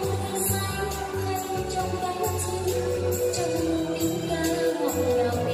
xanh hay trong cánh chim trong tiếng ca ngọt ngào